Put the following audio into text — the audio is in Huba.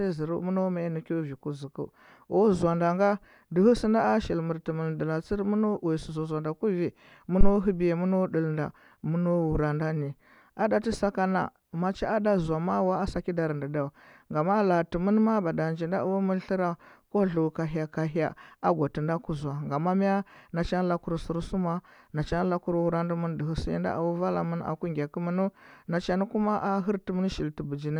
zɚru mɚno mai nɚ kyo ui kuȝukɚu o zoa nda nga dɚhɚ sɚ nda a sɚ mɚrti mɚn dalatsui mɚno uya sɚ zoa zoa nda ku vi mɚno hɚbiya mɚno ɗal nda mɚno wura nda nɚ a ɗati sakana ma cha ada zoa ma’a wa a sakɚ dar ndu dawa ngama a la. a tɚ mɚn ma’a badaa nji na o mɚr tlɚra kala dleu ka hya ka hyal a gwa ti nda ku zoa ngama miɚ na cha ngɚ lakur sɚursuma na chan ngɚ lakur wurandɚ mɚn dɚhɚ sɚ mda o vala mɚn ku gya kɚnɚnu nacha ngɚ kuma a hɚrti mɚn shili tɚ bɚgi